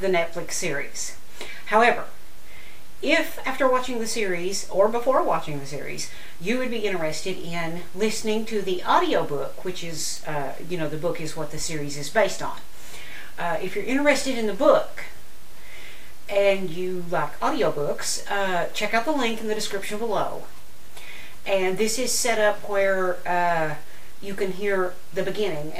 the Netflix series. However, if after watching the series or before watching the series you would be interested in listening to the audiobook which is uh, you know the book is what the series is based on uh, if you're interested in the book and you like audiobooks uh, check out the link in the description below and this is set up where uh, you can hear the beginning